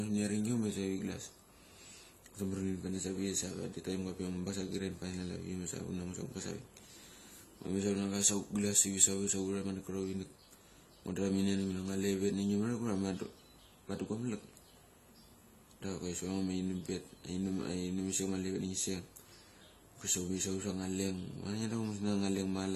siminich arengi humet sa huri glas. Hutu marangi banas avichei savadi taimga apik ma mumbang sa granfinal avik masa hunamu sa mungas avik. Avik sa kunanga sa huglas ivit savuk sa huti kuti ama na karopinek ngudria aminia na ngeti, nguandrea anga aleveveth nanget ura ma dekomahak da savat ama ainembet ainemiseng ma aleveth ningiseng. Kule sa humet savuk sa angaleng, ngi dria humu gas na ana leng ma chalak